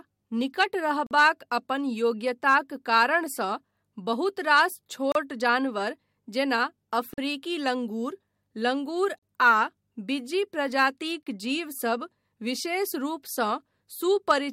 निकट रहबाक अपन योग्यताक कारणसँ बहुत रास छोट जानवर जेना अफ्रीकी लङ्गुर, लङ्गुर आ बिज्जी प्रजातिक जीव सभ विशेष रूपसँ सुपरिचित